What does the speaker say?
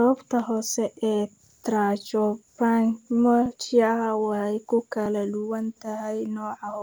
Sababta hoose ee tracheobronchomalacia (TBM) way ku kala duwan tahay nooca